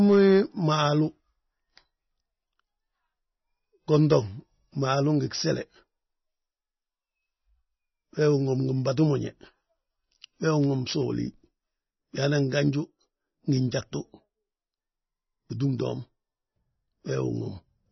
maalu gontoŋ, maalu ngi gsele wee wi nwomu ngi mbatu moñe, wee nwom bso uléey. Biyaanan nganju, ngi gjagtu, bitúm toom wee wi nwomu.